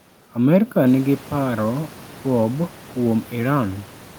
Amerka nigi paro Bob kuom Iran?